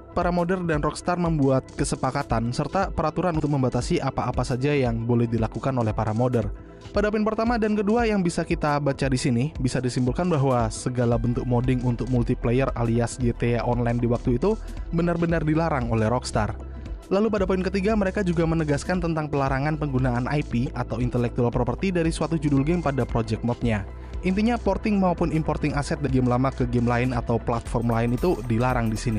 para modder dan rockstar membuat kesepakatan serta peraturan untuk membatasi apa-apa saja yang boleh dilakukan oleh para modder. Pada poin pertama dan kedua yang bisa kita baca di sini, bisa disimpulkan bahwa segala bentuk modding untuk multiplayer alias GTA Online di waktu itu benar-benar dilarang oleh Rockstar. Lalu pada poin ketiga mereka juga menegaskan tentang pelarangan penggunaan IP atau intellectual property dari suatu judul game pada project modnya. Intinya porting maupun importing aset dari game lama ke game lain atau platform lain itu dilarang di sini.